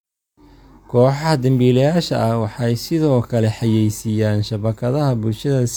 Kooxaha dambiilayaasha ah waxay sidoo kale xayeysiiyaan shabakadaha bulshada